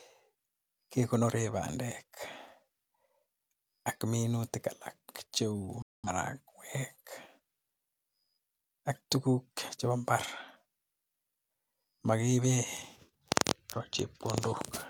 kekonoree bandek ak minutik alak cheu marakwek ak tuguk chebo mbar makiibe chepkondok.